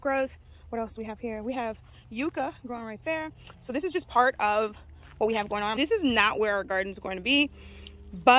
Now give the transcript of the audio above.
okras. What else do we have here? We have yucca growing right there. So this is just part of what we have going on. This is not where our garden is going to be, but